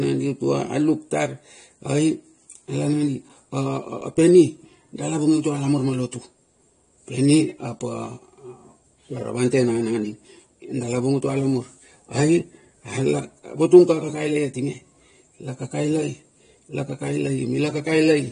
nandi utua aluk tar, ai alar nandi, apeni dala vungi utua dala vungi utua lamur ma lotu peni apa wan ten a nangadi dala vungi ututa lamur. Ai a vatung ka kakailai atinge la kakailai ilai, mila kakailai